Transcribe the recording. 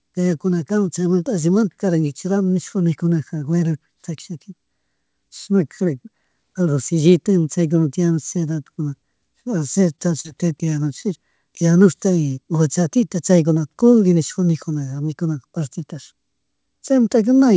kawakunakama chaymuntaka allimanta karangui china ruamun nisha nikunaka fuera chayta, chashna carka ima chaykuna yanush orchatita chyakunawan kungui nishju nijunaka mikunapuk chaymunta na